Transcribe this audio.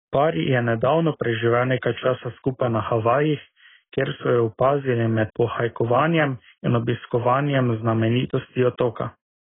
Par je nedavno preživel nekaj časa skupaj na Havajih, kjer so ju opazili med pohajkovanjem in obiskovanjem znamenitosti otoka.